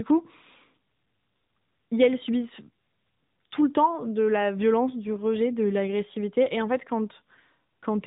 coup, elles subissent tout le temps de la violence, du rejet, de l'agressivité. Et en fait, quand, quand